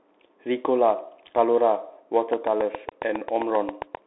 Ricola Colora Water Colours and Omron